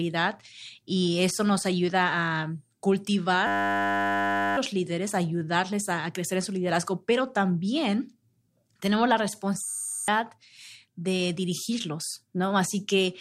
y eso nos ayuda a cultivar otros líderes, ayudarles a, crecer en su liderazgo, pero también tenemos la responsabilidad de dirigirlos, ¿no? Así que